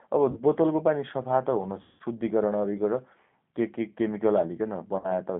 अब बोतलको पानी सफा त हुनो छ शुद्धिकरण अरिकन केके केमिकल हालिकन बनाए त